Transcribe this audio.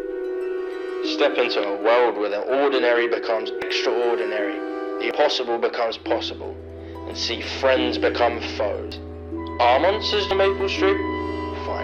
step into a world where the ordinary becomes extraordinary, the impossible becomes possible, and see friends become foes. Are monsters on Maple Street? Find